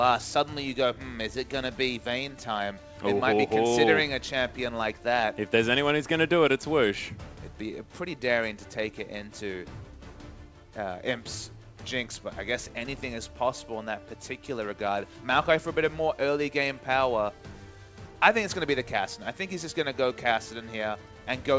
last. Suddenly you go, hmm, is it going to be Vayne time? It might be considering a champion like that. If there's anyone who's going to do it, it's Woosh. It'd be pretty daring to take it into uh, Imps Jinx, but I guess anything is possible in that particular regard. Maokai for a bit of more early game power. I think it's going to be the Cassidy. I think he's just going to go Cassidy here and go